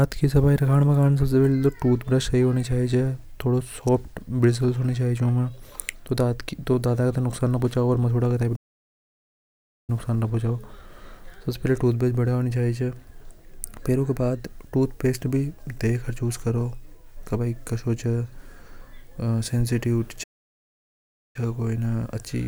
की सफाई करने के लिए सबसे पहले टूथब्रश सही होनी चाहिए थोड़ा सॉफ्ट बिजनेस होनी चाहिए। फेर उस के बाद टूथपेस्ट भी देख कर चूज करो कभी सेंसिटिविटी